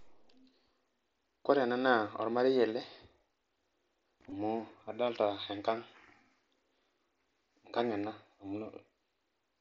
Ore ena naa ormarei ele amu adolta enkang , enkang ena amu